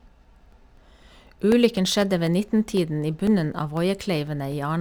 Ulykken skjedde ved 19-tiden i bunnen av Voiekleivene i